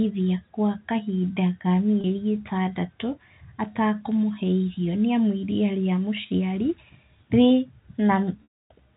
kwa kahinda ka mieri ĩtandatũ, ata kũmũhe irio nĩ amu iria rĩa mũciari rĩ na